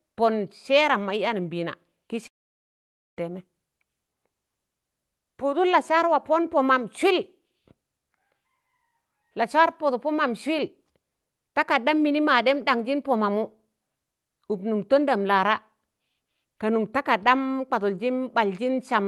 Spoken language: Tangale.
pọn sẹẹram mọ, ị anambịịna kị tẹẹmẹ pụụdụn lasara wa pọn pọ man swịl lasar pọnụk pọ mam swịl, takardam mịnị maadẹm ɗanjịn pọ mamụ ụk nụm tandọm laara, ka nụm takarḍam kwadụlgịm ɓaljịn sam